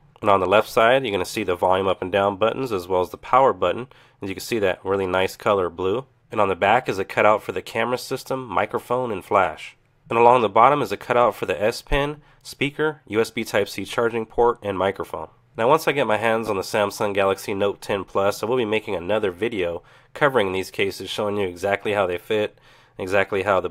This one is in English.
And on the left side you're going to see the volume up and down buttons as well as the power button and you can see that really nice color blue. And on the back is a cutout for the camera system, microphone, and flash. And along the bottom is a cutout for the S Pen, speaker, USB Type-C charging port, and microphone. Now once I get my hands on the Samsung Galaxy Note 10 Plus, I will be making another video covering these cases, showing you exactly how they fit, exactly how the